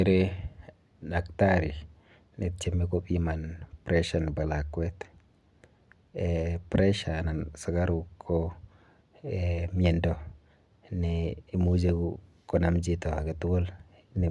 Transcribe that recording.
daktari netyeme kopiman pressure nepo lakwet eh pressure anan sukaruk ko eh miendo neimuchi konam chito aketukul,